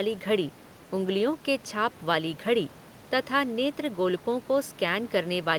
वाली घड़ी, उंगलियों के छाप वाली घड़ी, तथा नेत्रगोलकों को स्कैन करने